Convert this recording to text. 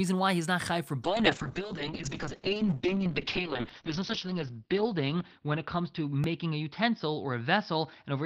reason why he's not chayv for baina, for building, is because because Ain Binyan Bekalim, there's no such thing as building when it comes to making a utensil or a vessel. And over